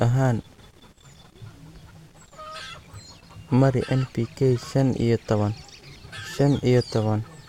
ahaan, mari NPK shan iyo tawan:shan iyo tawan:shan